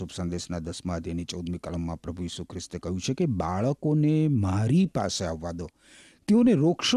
શુભ સંદેશના દસમા અધ્યયની ચૌદમી કલમમાં પ્રભુ ઈસુ ખ્રિસ્તે કહ્યું છે કે બાળકોને મારી પાસે આવવા દો તેઓને રોકશો